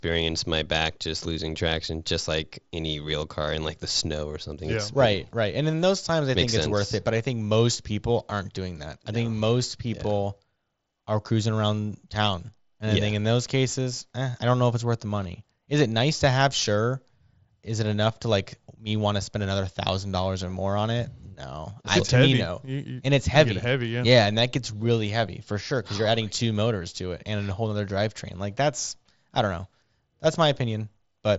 experienced my back just losing traction, just like any real car in like the snow or something. Yeah. right, right. And in those times, I think it's worth it. But I think most people aren't doing that. I no. think most people yeah. are cruising around town. And I yeah. think in those cases, eh, I don't know if it's worth the money. Is it nice to have? Sure. Is it enough to like me want to spend another thousand dollars or more on it? No, it's I, heavy. no. You, you, and it's heavy. heavy, yeah. Yeah, and that gets really heavy for sure because you're adding two motors to it and a whole other drivetrain. Like that's, I don't know, that's my opinion. But